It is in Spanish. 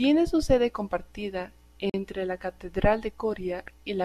Tiene su sede compartida entre la Catedral de Coria y la